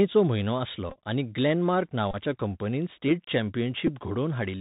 मेचो म्हयनो आसलो आनी ग्लेनमार्क नांवाच्या कंपनीन स्टेट चँपीयनशीप घडोवन हाडिल्ली.